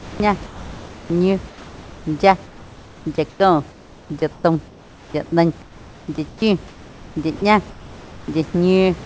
ñah, ñiu, yáh, yáh có, yáh taum, yáh naíh, yáh chíu, yía ñáh, yiá ñiu,